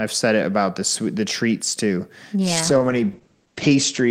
I've said it about the sw- the treats too. Yeah, so many pastries